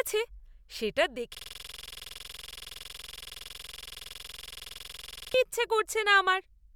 এসেছে সেটা দেখে ইচ্ছা করছে না আমার।